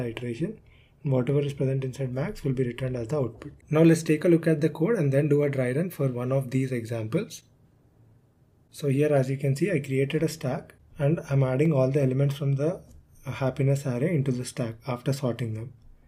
iteration. Whatever is present inside max will be returned as the output. Now let's take a look at the code and then do a dry run for one of these examples. So here as you can see, I created a stack and I'm adding all the elements from the happiness array into the stack after sorting them.